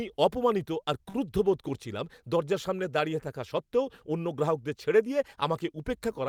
অপমানিত আর ক্রুদ্ধ বোধ করছিলাম, দরজার সামনে দাঁড়িয়ে থাকা সত্ত্বেও অন্য গ্রাহকদের ছেড়ে দিয়ে আমাকে উপেক্ষা করায়